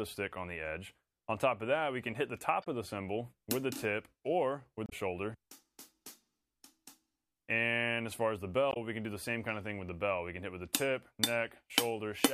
the stick on the edge. On top of that, we can hit the top of the cymbal with the tip or with the shoulder. And as far as the bell, we can do the same kind of thing with the bell. We can hit with the tip, neck, shoulder,